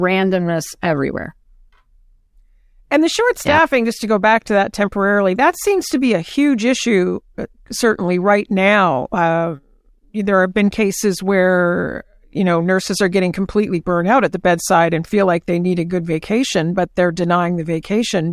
randomness everywhere. And the short staffing, yeah. just to go back to that temporarily, that seems to be a huge issue, uh, certainly right now. Uh, there have been cases where you know, nurses are getting completely burned out at the bedside and feel like they need a good vacation, but they're denying the vacation